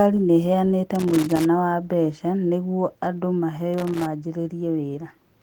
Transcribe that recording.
nĩ ĩheanĩte mũigana wa mbeca nĩguo andũ maheo majĩrĩrie wĩra.